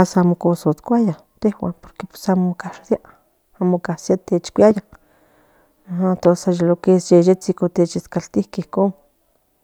casi amo cus in cuaya porque amo casia porque lo que es yeyetsin ne checaltilque icon